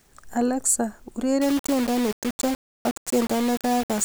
Alexa ureren tiendo netucho ak tiendo nekakass